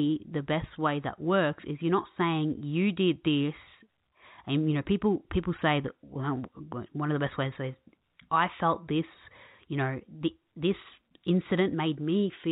the best way that works is you're not saying you did this. And, you know, people, people say that one of the best ways to say is I felt this, you know, the, this incident made me feel